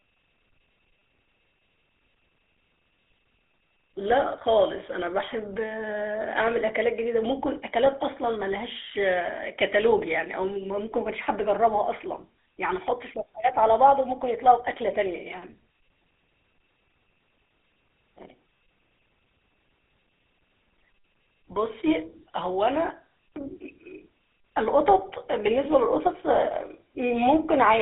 لا خالص انا بحب آه، اعمل اكلات جديده وممكن اكلات اصلا ما لهاش آه، كتالوج يعني او ممكن ما كانش حد جربها اصلا يعني احط شويه حاجات على بعض وممكن يطلعوا باكله تانية يعني بصي هو انا القطط بالنسبة للقطط آه، ممكن عادي